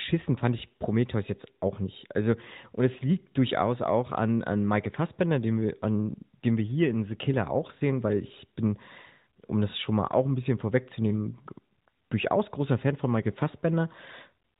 beschissen fand ich Prometheus jetzt auch nicht. Also, und es liegt durchaus auch an, an Michael Fassbender, den wir, an, den wir hier in The Killer auch sehen, weil ich bin, um das schon mal auch ein bisschen vorwegzunehmen, durchaus großer Fan von Michael Fassbender.